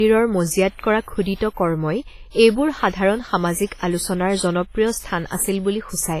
মন্দিৰৰ মজিয়াত কৰা খোদিত কৰ্মই এইবোৰ সাধাৰণ সামাজিক আলোচনাৰ জনপ্ৰিয় স্থান আছিল বুলি সূচায়।